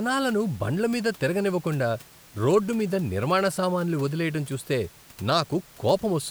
జనాలను బండ్ల మీద తిరగనివ్వకుండా రోడ్డు మీద నిర్మాణ సామాన్లు వదిలేయడం చూస్తే నాకు కోపమొస్తుంది.